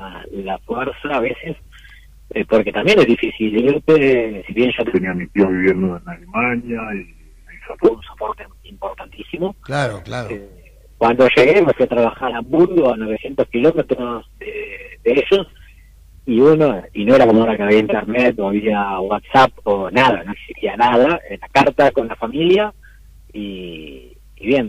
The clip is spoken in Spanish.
fuerza a veces eh, porque también es difícil irte, si bien ya tenía mi tío viviendo en Alemania y me hizo un soporte importantísimo. Claro, claro. Eh, cuando llegué me fui a trabajar a Hamburgo, a 900 kilómetros de, ellos, y uno, y no era como ahora que había internet, o había WhatsApp, o nada, no existía nada, en la carta con la familia, y, bien,